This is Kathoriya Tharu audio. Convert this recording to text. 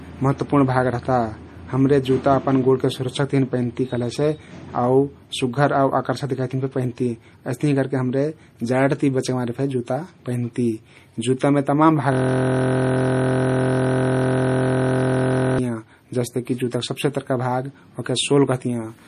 महत्वपुर्ण भाग रहता । हमरे जुत्ता अपन गोडके सुरक्षा के तहिन पैंधती कहलेसे आउ सुग्घर आउ आकर्षक दिखाइक तहिन फे पैंधती । अइस्तहिं करके हम्रे जाड ति बचेकमारे फ जुत्ता पैंधति । जुत्तामे तमाम भाग रखैतियाँ । जस्तेकि जुत्तक सबसे तरका भाग ओहके सोल कहतियाँ